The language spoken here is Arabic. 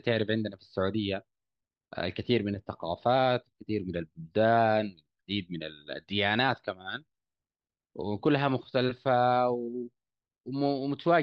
تعرف عندنا في السعودية آه، الكثير من الثقافات الكثير من البلدان العديد من الديانات كمان وكلها مختلفة و- وم- ومتواجدة